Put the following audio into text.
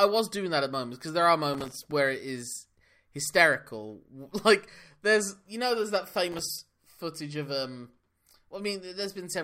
was doing that at moments because there are moments where it is hysterical. Like there's you know there's that famous footage of um. Well, I mean, there's been several